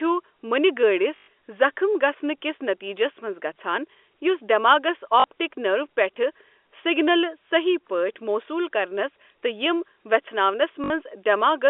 مٕنہِ گٲڈِس زخٕم گژھنہٕ کس نٔتیٖجس منٛز گژھان، یس دٮ۪ماغس آپٹِک نٔرٛو پٮ۪ٹھٕ سِگنَلہٕ صحیٖح پٲٹھۍ موصوٗل كرنس تہٕ یِم ویژھناونس منٛز دٮ۪ماغس